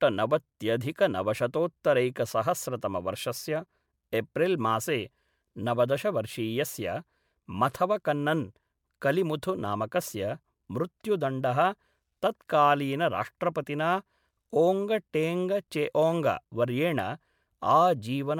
अष्टनवत्यधिकनवशतोत्तरैकसहस्रतमवर्षस्य एप्रिल्मासे नवदश वर्षीयस्य मथवकन्नन् कलिमुथु नामकस्य मृत्युदण्डः तत्कालीनराष्ट्रपतिना ओङ्ग टेङ्ग चेओङ्ग वर्येण आजीवनं